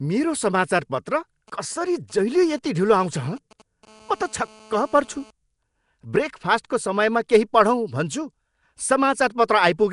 मेरो समाचारपत्र कसरी जहिल्यै यति ढिलो आउँछ, हँ? म त छक्क पर्छु। ब्रेकफास्टको समयमा केही पढौँ भन्छु, समाचारपत्र आइपुगे